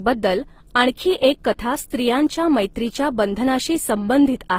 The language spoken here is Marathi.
आणखी एक कथा स्त्रियांच्या मैत्रीच्या बंधनाशी संबंधित